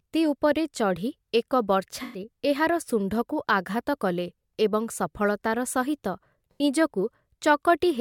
ହାତୀ ଉପରେ ଚଢ଼ି ଏକ ବର୍ଚ୍ଛାରେ ଏହାର ଶୁଣ୍ଢକୁ ଆଘାତ କଲେ, ଏବଂ ସଫଳତାର ସହିତ ନିଜକୁ ଚକଟି